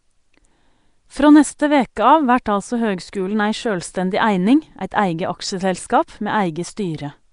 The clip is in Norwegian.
Frå neste veke av vert altså høgskulen ei sjølvstendig eining , eit eige aksjeselskap med eige styre.